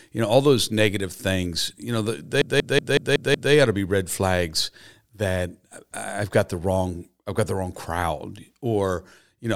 You know, all those negative things. You know, the, they ought to be red flags that I've got the wrong I've got the wrong crowd, or you